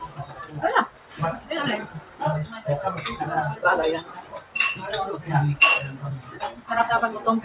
tong